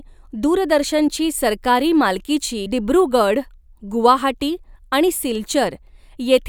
दूरदर्शनची सरकारी मालकीची दिब्रुगढ, गुवाहाटी आणि सिलचर येथे